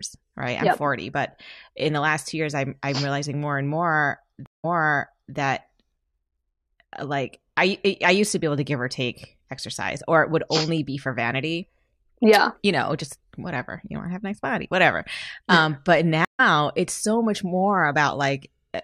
right? I'm yep. 40, but in the last 2 years I'm I'm realizing more and more that uh, like I I used to be able to give or take exercise or it would only be for vanity. Yeah. You know, just whatever. You know, I have a nice body, whatever. Um, but now it's so much more about like